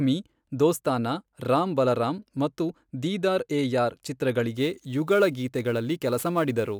ದೋಸ್ತಾನಾ, ರಾಮ್ ಬಲರಾಮ್ ಮತ್ತು ದೀದಾರ್ ಎ ಯಾರ್ ಚಿತ್ರಗಳಿಗೆ ಯುಗಳ ಗೀತೆಗಳಲ್ಲಿ ಕೆಲಸ ಮಾಡಿದರು.